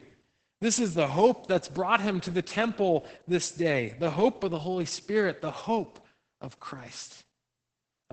This is the hope that's brought him to the temple this day, the hope of the Holy Spirit, the hope of Christ.